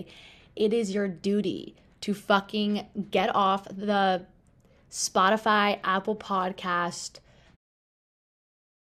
it is your duty to fucking get off the Spotify, Apple Podcast, however you listen to this